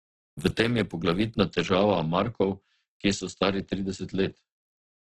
V tem je poglavitna težava Markov, ki so stari trideset let.